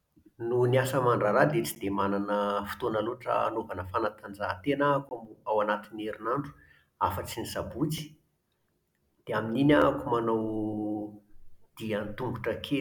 Noho ny asa aman-draharaha dia tsy manana fotoana loatra hanaovana fanatanjahantena ah-ako ao anatin'ny herinandro. Afa-tsy ny Sabotsy, dia amin'iny ah-ako manao dia an-tongotra